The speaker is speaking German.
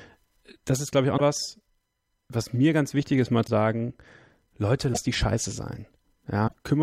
das ist, glaube ich, auch was was mir ganz wichtig ist, mal sagen, Leute, lasst die Scheiße sein. Ja, kümmert